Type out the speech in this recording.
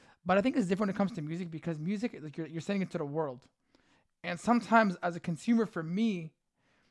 but i think it's different when it comes to music because music like you're, you're sending it to the world and sometimes, as a consumer, for me,